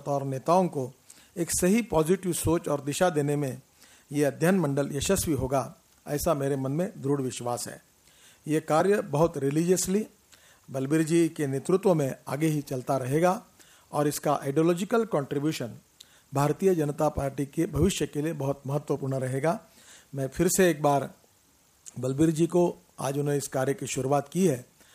और नेताओं को एक सही पॉजिटिव सोच और दिशा देने में ये अध्ययन मंडल यशस्वी होगा ऐसा मेरे मन में दृढ़ विश्वास है ये कार्य बहुत रिलीजियसली बलबीर जी के नेतृत्व में आगे ही चलता रहेगा और इसका ideological contribution Bharatiya Janata party के भविष्य के लिए बहुत महत्वपूर्ण रहेगा मैं फिर से एक बार बलबीर जी को आज उन्हें इस कार्य की शुरुआत की है